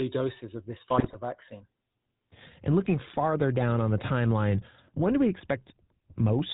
doses of this Pfizer vaccine. And looking farther down on the timeline, when do we expect most